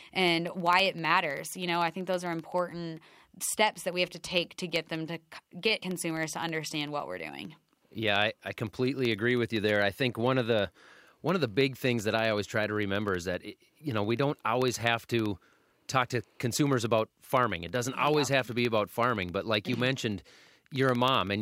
and why it matters. You know, I think those are important steps that we have to take to get them to get consumers to understand what we're doing. Yeah, I, I completely agree with you there. I think one of the one of the big things that I always try to remember is that you know we don't always have to talk to consumers about farming. It doesn't always yeah. have to be about farming, but like you mentioned, you're a mom and